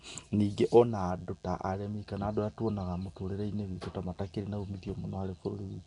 ningĩ ona andũ ta arĩmi kana andũ arĩa twonaga mũtũrĩre-inĩ witũ ta matakĩrĩ na ũmithio mũnene harĩ bũrũri witũ